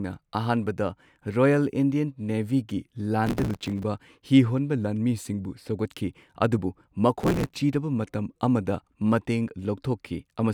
ꯑꯍꯥꯟꯕꯗ royal Indian ꯅꯦꯚꯤꯒꯤ ꯂꯥꯟꯗ ꯂꯨꯆꯤꯡꯕ ꯍꯤ ꯍꯣꯟꯕ ꯂꯥꯟꯃꯤꯁꯤꯡꯕꯨ ꯁꯧꯒꯠꯈꯤ꯫ ꯑꯗꯨꯕꯨ ꯃꯈꯣꯏꯅ ꯆꯤꯔꯕ ꯃꯇꯝ ꯑꯃꯗ ꯃꯇꯦꯡ ꯂꯧꯊꯣꯛꯈꯤ